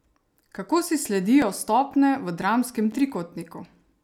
Kako si sledijo stopnje v dramskem trikotniku?